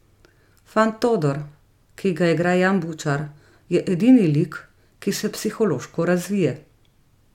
Fant Todor, ki ga igra Jan Bučar, je edini lik, ki se psihološko razvije.